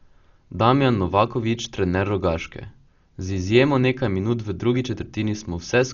Damjan Novaković, trener Rogaške: 'Z izjemo nekaj minut v drugi četrtini smo